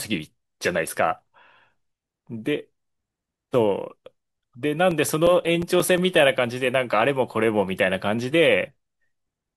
稼ぎじゃないですか。で、そう。で、なんでその延長線みたいな感じで、なんかあれもこれもみたいな感じで